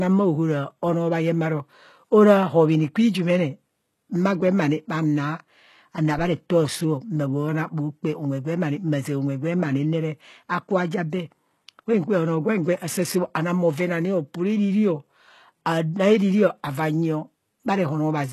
bha ahora, bhanoo bhaye bharo ora hobhinii kwi jumene mma gwem aro bha naa bha neto asoo ma bho kpaa unwe gwem ani o ma zaa unwe gwem ma ni re aku kha ja bee. Kwen kwen anoo gwen gwen asaa ɛaa bho ana bhoven onio poraa arini o ana ariri ovaa anyi ọ bha rehọn obhazio,